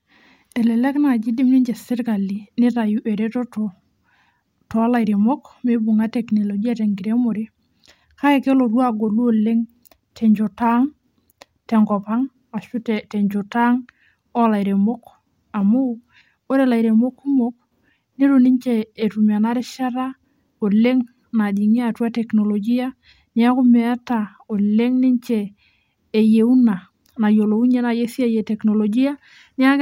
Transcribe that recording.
Elelek naji indim ninche sirkali , nitayu ereteto tolairemok meibunga teknolojia tenkiremore kake kelotu agolu oleng tenchoto ang tenkop ang ashu tenchoto ang olairemok amu ore ilairemok kumok , nitu ninche etum ena rishata oleng najingie atua teknolojia , niaku meeta oleng ninche eyieuna nayiolounyie naji esiai eteknolojia, nia